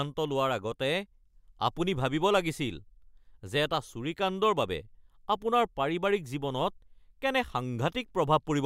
লোৱাৰ আগতে আপুনি ভাবিব লাগিছিল যে এটা চুৰিকাণ্ডৰ বাবে আপোনাৰ পাৰিবাৰিক জীৱনত কেনে সাংঘাতিক প্ৰভাৱ পৰিব